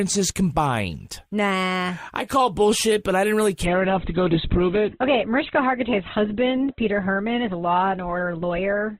combined. Nah. I call bullshit, but I didn't really care enough to go disprove it. Okay, Mariska Hargitay's husband, Peter Herman, is a Law and Order lawyer.